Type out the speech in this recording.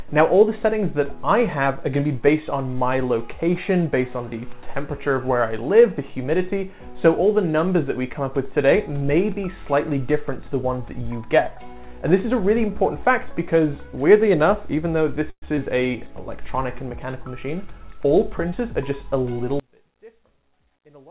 Now all the settings that I have are gonna be based on my location, based on the temperature of where I live, the humidity, so all the numbers that we come up with today may be slightly different to the ones that you get. And this is a really important fact because weirdly enough, even though this is a electronic and mechanical machine, all printers are just a little bit different. In a lot of